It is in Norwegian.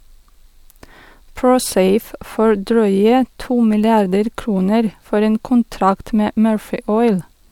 "Prosafe" får drøye to milliarder kroner for en kontrakt med "Murphy Oil".